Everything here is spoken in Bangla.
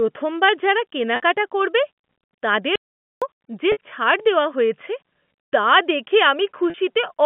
প্রথমবার যারা কেনাকাটা করবে তাদের যে ছাড় দেওয়া হয়েছে তা দেখে আমি খুশিতে